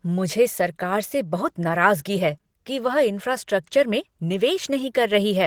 मुझे सरकार से बहुत नाराजगी है कि वह इंफ्रास्ट्रक्चर में निवेश नहीं कर रही है।